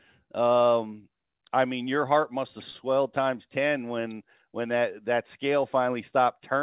Um, I mean, your heart must have swelled times ten when when that that scale finally stopped